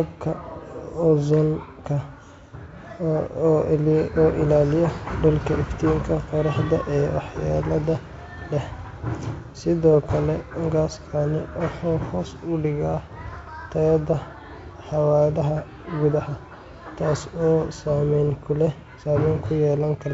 lakabka ozone-ka oo ilaaliya dhulka iftiinka qorraxda ee waxyeellada leh. Sidoo kale, gaaskani wuxuu hoos u dhigaa tayada hawada gudaha, taas oo saameyn ku yeelan